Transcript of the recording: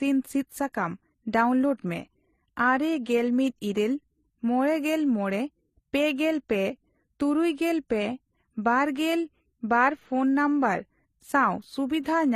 ᱥᱤᱫ ᱥᱟᱠᱟᱢ ᱰᱟᱣᱩᱱᱞᱳᱰ ᱢᱮ ᱟᱨᱮ, ᱜᱮᱞᱢᱤᱴ ᱤᱨᱟᱹᱞ, ᱢᱚᱲᱮᱜᱮᱞ ᱢᱚᱲᱮ, ᱯᱮᱜᱮᱞ ᱯᱮ, ᱛᱩᱨᱩᱭᱜᱮᱞ ᱯᱮ, ᱵᱟᱨᱜᱮᱞ ᱵᱟᱨᱯᱷᱚᱱ ᱱᱚᱢᱵᱚᱨ ᱥᱟᱣ ᱥᱩᱵᱤᱫᱷ